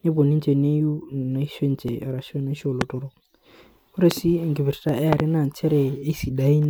nepuo ninche neiu inaishi enche ashu ah inaishi olotorok. Ore sii ekipirta eeare naa nchere esidain